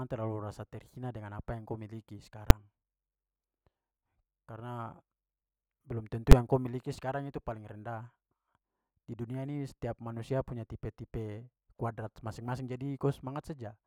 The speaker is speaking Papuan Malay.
terlalu rasa terhina dengan apa yang ko miliki sekarang. Karena belum tentu yang ko miliki sekarang itu paling rendah. Di dunia ini setiap manusia punya tipe-tipe quadrat masing-masing jadi ko semangat saja.